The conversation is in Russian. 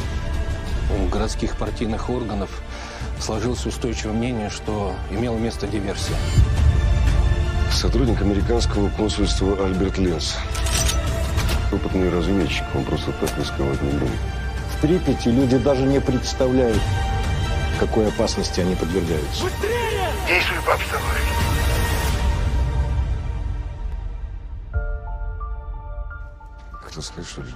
У городских партийных органов сложилось устойчивое мнение, что имела место диверсия. Сотрудник американского консульства Альберт Ленс. Опытный разведчик, он просто так рисковать не будет. В Припяти люди даже не представляют, какой опасности они подвергаются. Быстрее! Действуй по обстановке. Кто слышал, что